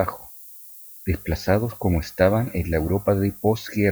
trabajo, desplazados como estaban en la Europa de posguerra.